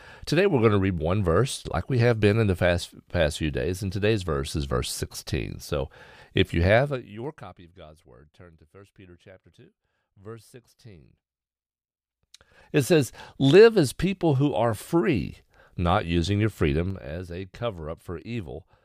Today we're going to read one verse like we have been in the past, past few days, and today's verse is verse 16. So if you have a, your copy of God's Word, turn to 1 Peter chapter 2, verse 16. It says, Live as people who are free, not using your freedom as a cover up for evil,